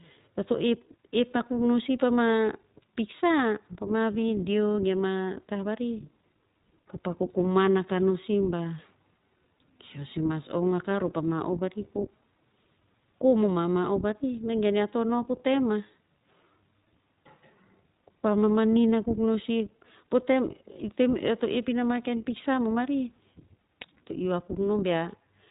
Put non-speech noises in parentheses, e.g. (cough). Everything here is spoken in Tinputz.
Eo to iu ep- ep akuk no si pama piksa, pama video ge ama tah varih. Kopah kokoman akah no si bah, eo si mas ong aka roh pama o varih ko kom o ama o varih vegen ea to no pom tem mah? Ko pah mamanin akuk no sih. Po tem (unintelligible) eo to ep ina ma ken piksa bomarih, to eo to iu akuk no bea,